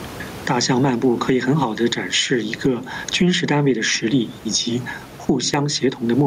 大象漫步可以很好地展示一个军事单位的实力，以及互相协同的默